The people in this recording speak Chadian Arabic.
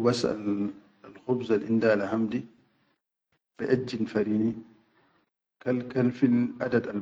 hubas alkhubzal-inda laham di, baʼejjin farini kal-kal fil adad al